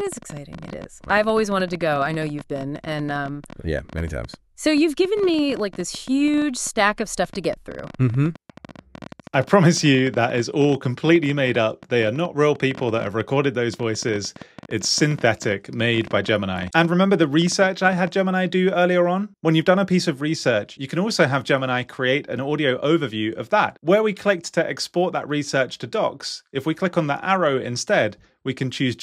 is exciting. It is. Right. I've always wanted to go. I know you've been. And um, yeah, many times. So you've given me like this huge stack of stuff to get through. Mm -hmm. I promise you that is all completely made up. They are not real people that have recorded those voices. It's synthetic, made by Gemini. And remember the research I had Gemini do earlier on? When you've done a piece of research, you can also have Gemini create an audio overview of that. Where we clicked to export that research to docs, if we click on the arrow instead, we can choose